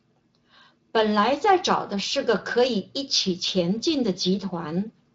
本來在找的是個可以一起前進的集團